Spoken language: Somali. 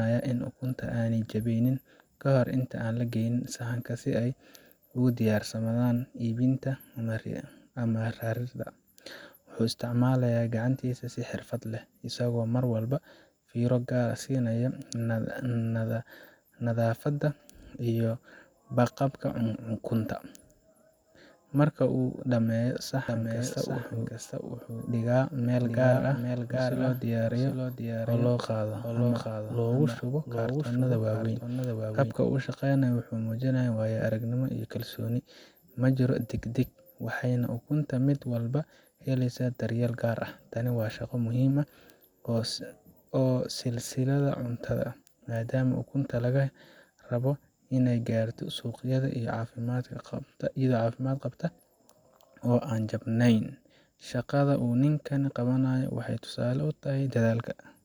in ukunta aanay jabnayn kahor inta aan la gelin saxanka, si ay ugu diyaarsanaadaan iibinta ama raridda. Wuxuu isticmaalayaa gacantisa si xirfad leh, isagoo mar walba fiiro gaar ah siinaya nadaafadda iyo badqabka ukunta. Marka uu dhammeeyo saxan kasta, wuxuu dhigaa meel gaar ah oo loo diyaariyo si loo qaado ama loogu shubo kartoonnada waaweyn. Habka uu u shaqeynayo wuxuu muujinayaa waayo-aragnimo iyo kalsooni ma jiro deg deg, waxayna ukunta mid walba helaysaa daryeel gaar ah. Tani waa shaqo muhiim u ah silsiladda cuntada, maadaama ukunta laga rabo inay gaarto suuqyada iyadoo caafimaad qabta oo aan jabnayn. Shaqada uu ninkani qabanayo waxay tusaale u tahay dadaalka